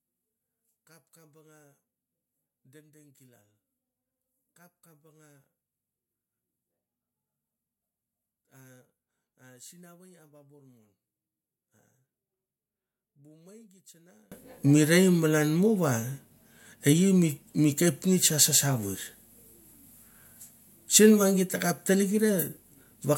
kep ka banga dedeng kilal kap ka banga a a sinavei a ba bor mon. Bu mei gi tsang mi rei malan mo va e i mi kepnets a sasaver. Sen va git ta kap tlekiran